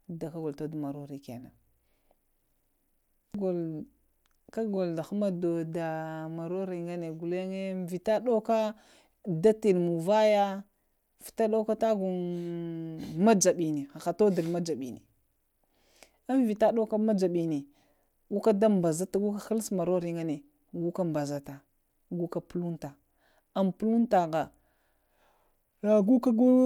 ghlaha golo todu morere, kago lo da hama doda morore ngaɗe golanze amŋ vita ɗowana datanə minŋ vaya, vit ɗowoka tagonŋ majənə haha todul majob ənəm amz vita ɗowoke majəɓənə goha dabaza ta goka nuuf morore ngnanə goka ɓaza ta goka pulunzta, ŋ pulumzataha na goka go